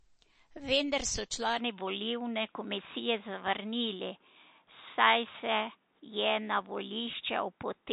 Vendar so člani volilne komisije zavrnili, saj se je na volišče opotekel